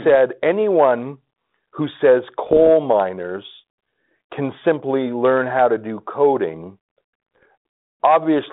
said anyone who says coal miners can simply learn how to do coding obviously